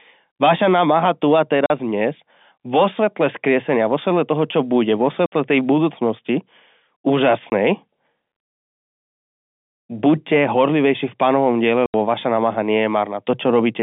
Vaša námaha tu a teraz dnes, vo svetle skriesenia, vo svetle toho, čo bude, vo svetle tej budúcnosti úžasnej, buďte horlivejší v pánovom diele, lebo vaša namaha nie je marná. To, čo robíte